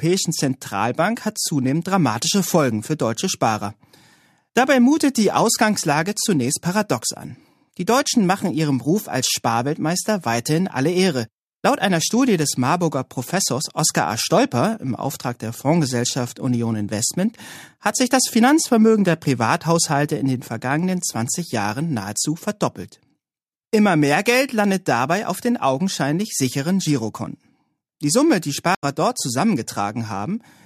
Europäischen Zentralbank hat zunehmend dramatische Folgen für deutsche Sparer. Dabei mutet die Ausgangslage zunächst paradox an. Die Deutschen machen ihrem Ruf als Sparweltmeister weiterhin alle Ehre. Laut einer Studie des Marburger Professors Oskar A. Stolper im Auftrag der Fondsgesellschaft Union Investment hat sich das Finanzvermögen der Privathaushalte in den vergangenen 20 Jahren nahezu verdoppelt. Immer mehr Geld landet dabei auf den augenscheinlich sicheren Girokonten. Die Summe, die Sparer dort zusammengetragen haben,